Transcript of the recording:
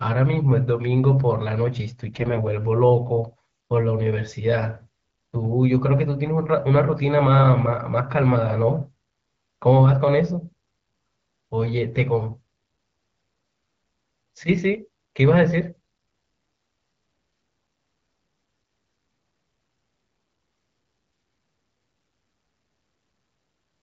Ahora mismo es domingo por la noche y estoy que me vuelvo loco por la universidad. Tú, yo creo que tú tienes un ra- una rutina más, más, más calmada, ¿no? ¿Cómo vas con eso? Oye, te con... Sí, sí, ¿qué ibas a decir?